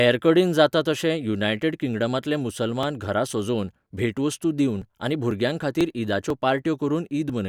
हेरकडेन जाता तशें, युनायटेड किंगडमांतले मुसलमान घरां सजोवन, भेटवस्तू दिवन आनी भुरग्यांखातीर ईदाच्यो पार्ट्यो करून ईद